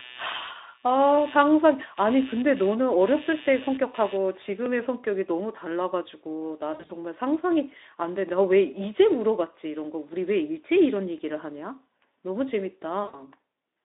아 상상 아니 근데 너는 어렸을 때 성격하고 지금의 성격이 너무 달라가지고 나는 정말 상상이 안 돼. 나 왜 이제 물어봤지 이런 거 우리 왜 일제 이런 얘기를 하냐? 너무 재밌다.